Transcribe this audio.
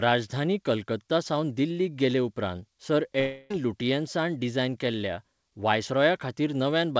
राजधानी कलकत्ता सावन दिल्लीक गेले उपरांत, सर लुटियेन्सान डिजायन केल्ल्या, व्हायसरॉया खातीर नव्यान